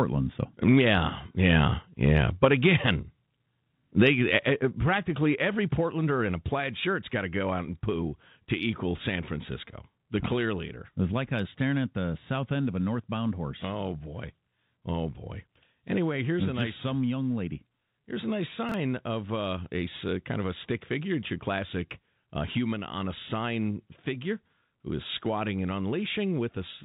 Portland. So mm, yeah, yeah, yeah. But again they uh, practically every Portlander in a plaid shirt's got to go out and poo to equal San Francisco, the clear leader. It was like I uh, was staring at the south end of a northbound horse. Oh boy, oh boy. Anyway, here's a nice some young lady. Here's a nice sign of uh, a uh, kind of a stick figure. It's your classic uh, human on a sign figure who is squatting and unleashing with a,